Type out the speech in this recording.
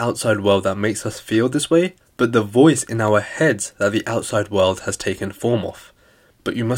outside world that makes us feel this way, but the voice in our heads that the outside world has taken form of. But you must